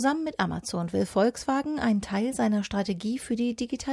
Zusammen mit Amazon will Volkswagen einen Teil seiner Strategie für die Digitalisierung